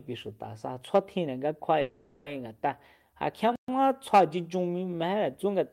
kui xutasa tsjua tjinre nga kjua'e ngat'a ja kjiama tsjuachichun mejeretsu